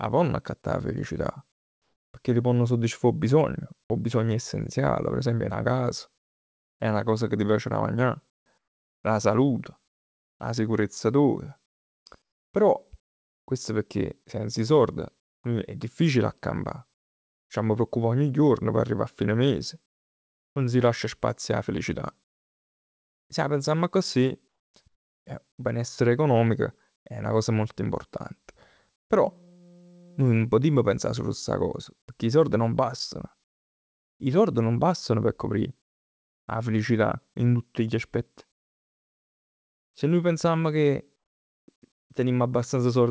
'a ponn' accattà 'a felicità. Pecchè t' ponn soddisfà 'o bisogno, 'o bisogno essenziale. Per esempio 'na casa, è 'na cosa ca t' piace da magnà, 'a salute, 'a sicurezza toja. Però questo pecchè? Senza 'e sord è difficile a campà. C'amma preoccupà ogni juorno p' arrivà a fine mese. Nun si lascia spazio 'a felicità. Se 'a pensamm accussì, 'o benessere economico è 'na cosa molto importante, però nun putimm pensà sul 'a sta cosa, pecchè 'e sord nun bastan. 'E sord nun bastano p' coprì 'a felicità in tutti gli aspetti. Si nuje pensamm che tenimm abbastanza sord